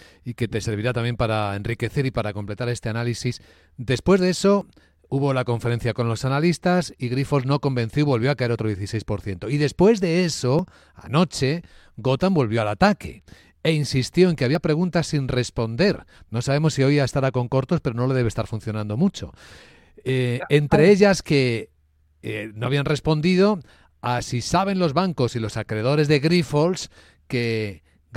y que te servirá también para enriquecer y para completar este análisis. Después de eso, hubo la conferencia con los analistas y Grifos no convenció y volvió a caer otro 16%. Y después de eso, anoche, Gotham volvió al ataque e insistió en que había preguntas sin responder. No sabemos si hoy estará con cortos, pero no le debe estar funcionando mucho. Eh, entre ellas que eh, no habían respondido a si saben los bancos y los acreedores de Grifols que